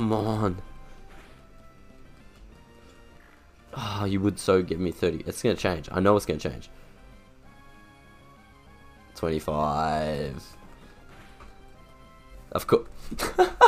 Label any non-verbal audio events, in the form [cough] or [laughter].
on. Oh, you would so give me 30. It's going to change. I know it's going to change. 25. Of course. [laughs]